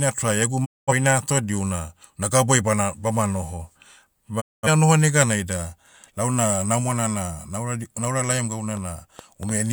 try egu baina atoa diho una- una gabuai bana- bama noho. Ma baina noho neganai da, launa na namona na, naura di- nauralaiam gauna na, unu